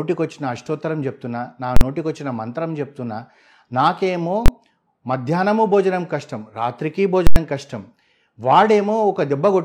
నోటికొచ్చిన అష్టోత్తరం చెప్తున్నా నా నోటికొచ్చిన మంత్రం చెప్తున్నా నాకేమో మధ్యాహ్నము భోజనం కష్టం రాత్రికి భోజనం కష్టం వాడేమో ఒక దెబ్బ